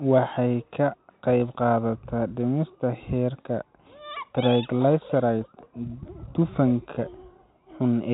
Waxay ka qaybqaadataa dhimista heerarka triglycerides, dufanka xun